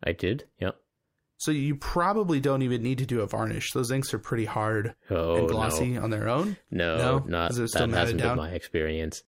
I did. Yep. So you probably don't even need to do a varnish. Those inks are pretty hard oh, and glossy no. on their own. No, no? not that hasn't down? been my experience.